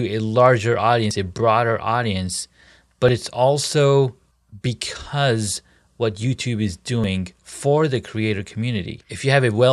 a larger audience, a broader audience, but it's also because what YouTube is doing for the creator community. If you have a well